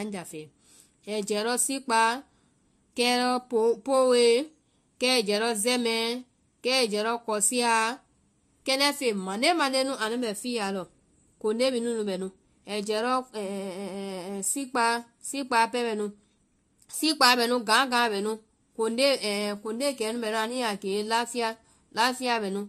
fɛjanja la. Ai jɛɛ lɔ sikpaa, kɛ lɔ powoee, kɛ ai jɛɛ lɔ zɛmɛɛ, kɛ ai jɛɛ lɔ kɔsiaa, kɛndɛ́ feŋ mande mande nu anu bɛ lɔɔ fiya lɔ, konde bhii nu nu bɛ nu. Ai jɛɛ lɔ sikpaa, sikpaa pɛɛ bɛ nu, sikpaa bɛ nu, gaãŋgaã bɛ nu, konde <> konde kɛnu bɛ nu anu yaa kee lafiya, lafiya bɛ nu,